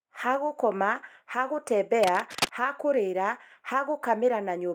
Ha gũkoma, ha gũtembea, ha kũrĩla, ha gũkamĩra na nyũmba